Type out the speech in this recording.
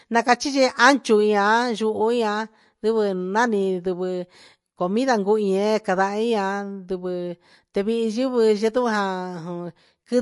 nakachichi ancho niá ña yu'u ihán nduju naní kué comida niun ñié kada ihán ndungue ndevii yingui no ihá jan